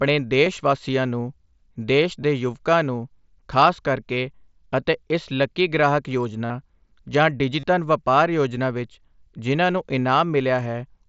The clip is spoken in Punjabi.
ਆਪਣੇ ਦੇਸ਼ ਵਾਸੀਆਂ ਨੂੰ, ਦੇਸ਼ ਦੇ ਯੁਵਕਾਂ ਨੂੰ, ਖ਼ਾਸ ਕਰਕੇ ਅਤੇ ਇਸ ਲੱਕੀ ਗ੍ਰਾਹਕ ਯੋਜਨਾ ਜਾਂ ਡਿਜੀਧਨ ਵਪਾਰ ਯੋਜਨਾ ਵਿੱਚ ਜਿਨ੍ਹਾਂ ਨੂੰ ਇਨਾਮ ਮਿਲਿਆ ਹੈ,